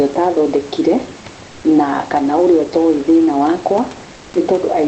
ũtathondekire, na kana ũrĩa ũtoĩ thĩna wakwa, nĩ tondũ